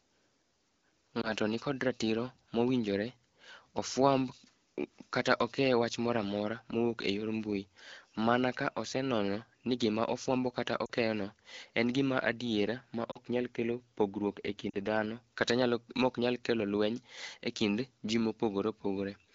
Ng'ato nikod ratiro mowinjore ofwamb kata oke wach mora mora mowuok e yor mbui, mana ka osenono ni gima ofwambo kata okeyono en gima adiera ma ok nyal kelo pogruok e kind dhano kata mok nyal kelo lweny e kind ji mopogore opogore.